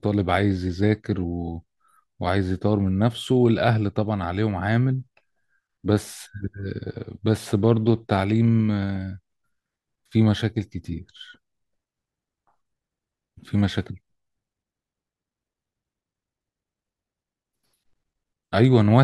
وطالب عايز يذاكر و... وعايز يطور من نفسه والاهل طبعا عليهم عامل بس آه، بس برضو التعليم آه، فيه مشاكل كتير في مشاكل ايوه